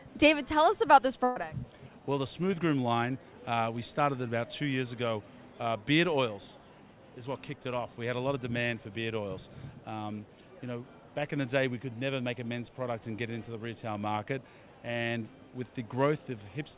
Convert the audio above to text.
David, tell us about this product. Well, the Smooth Groom line, uh, we started it about two years ago. Uh, beard oils is what kicked it off. We had a lot of demand for beard oils. Um, you know, back in the day, we could never make a men's product and get it into the retail market. And with the growth of hipsters